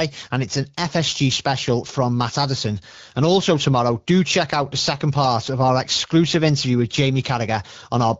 and it's an FSG special from Matt Addison. And also tomorrow, do check out the second part of our exclusive interview with Jamie Carragher on our